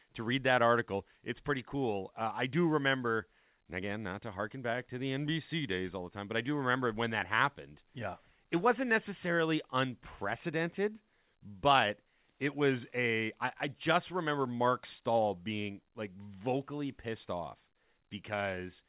to read that article. It's pretty cool. Uh, I do remember, again, not to harken back to the NBC days all the time, but I do remember when that happened. Yeah it wasn't necessarily unprecedented, but it was a. I, I just remember Marc Staal being like vocally pissed off because